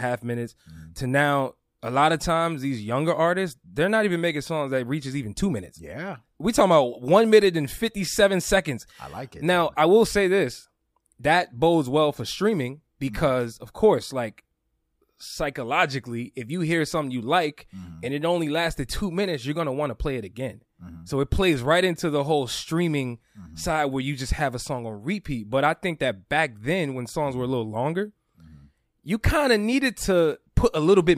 half minutes, mm-hmm. to now a lot of times these younger artists, they're not even making songs that reaches even two minutes. Yeah. We talking about one minute and fifty seven seconds. I like it. Now man. I will say this, that bodes well for streaming mm-hmm. because mm-hmm. of course, like psychologically, if you hear something you like mm-hmm. and it only lasted two minutes, you're gonna want to play it again. Mm-hmm. So it plays right into the whole streaming mm-hmm. side where you just have a song on repeat. But I think that back then when songs were a little longer, mm-hmm. you kind of needed to put a little bit